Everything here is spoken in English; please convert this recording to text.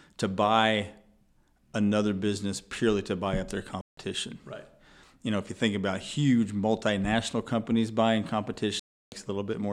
to buy another business purely to buy up their competition. Right. You know, if you think about huge multinational companies buying competition, makes a little bit more